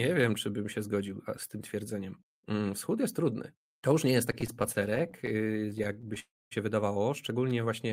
nie wiem, czy bym się zgodził z tym twierdzeniem. Mm, wschód jest trudny. To już nie jest taki spacerek, y, jakby się wydawało, szczególnie właśnie